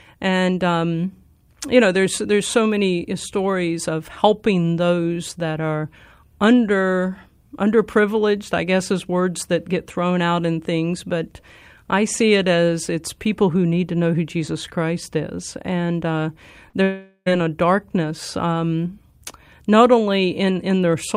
And, um, you know, there's, there's so many stories of helping those that are under underprivileged, I guess is words that get thrown out in things, but I see it as it's people who need to know who Jesus Christ is, and uh, they're in a darkness, um, not only in, in their